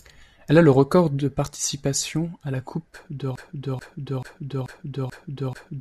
Elle a le record de participation à la Coupe d'Europe